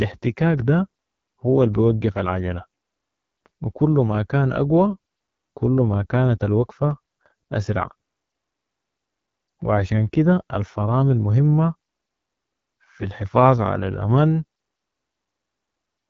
الاحتكاك ده هو البوقف العجلة وكل ما كان أقوى كل ما كانت الوقفة اسرع وعشان كدة الفرامل مهمه في الحفاظ علي الامان